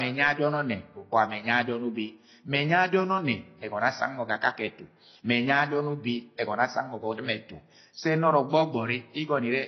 mẹ ẹnyi yẹ adọn ọnne, ukpuga me ẹnyi ye adọn ubi mẹ enyi ye adọn ọnne ẹgọnọ asang mọ ga akake etu mẹ ẹnyi yẹ adon ubi ẹgọnọ yẹ asang mọ ga ọdɨmẹ ẹtu sẹ nọrọ gbọgbọri igọnọ irẹ